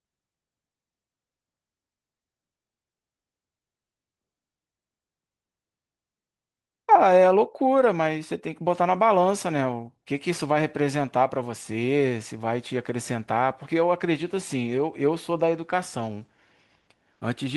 Ah, é loucura, mas você tem que botar na balança, né? O que que isso vai representar para você, se vai te acrescentar, porque eu acredito assim, eu, eu sou da educação, antes de